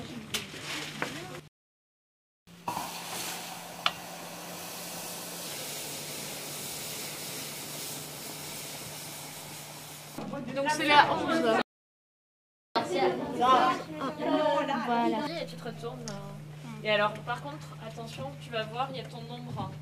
Donc c'est la 11. voilà. Et tu te retournes. Hein. Et alors, par contre, attention, tu vas voir, il y a ton ombre.